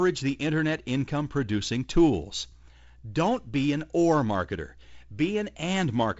the internet income producing tools. Don't be an or marketer, be an and marketer.